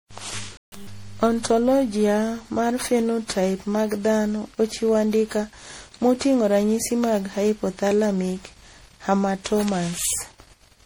Ontologia mar phenotype mag dhano ochiwo andika moting`o ranyisi mag hypothalamic hamartomas.